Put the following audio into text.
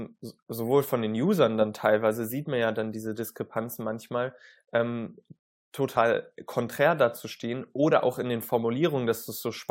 sowohl von den Usern dann teilweise, sieht man ja dann diese Diskrepanzen manchmal, ähm, total konträr dazu stehen oder auch in den Formulierungen, das ist so